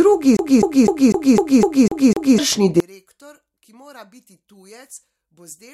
Drugi izvršni direktor, ki mora biti tujec, bo z delom začel